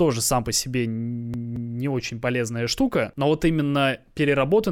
тоже сам по себе не очень полезная штука, но вот именно переработанный